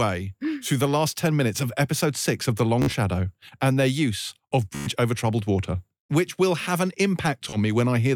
way through the last 10 minutes of episode 6 of The Long Shadow and their use of Bridge Over Troubled Water, which will have an impact me when I hear